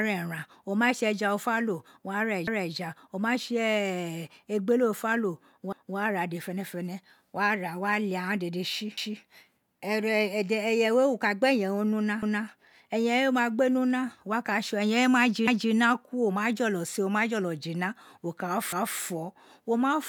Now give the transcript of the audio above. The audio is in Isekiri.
ra eran o ma tse, te ja wo fa lo wo ra eya o ma tse egbele wo fa lo, wo wa ra dede tsi eyen we wo ka gbe eyen wee ni una eyen we wo ma gbe ni una, wo wa ka yson, eyen we ma jina kuro wo ma jolo seê o me fo̱lo̱ jina, wo ka a fo wo ma